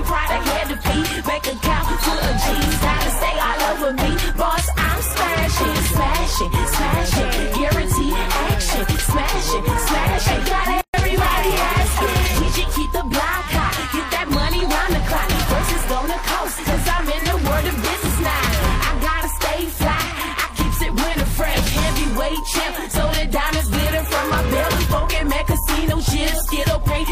passion, guarantee action, Got everybody asking. keep the block hot, get that money round the clock. i I'm in the world of business now. I gotta stay fly, I it winter fresh. Heavyweight champ, so the diamonds glitter from my casino chips, paint,